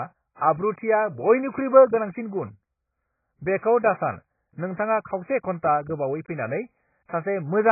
आब्रुथिआ बइनिख्रुइबो गोनांसिन गुन! बेखौ दासान नोंथाङा खावसे घन्टा गोबावै फैनानै सासे मोजां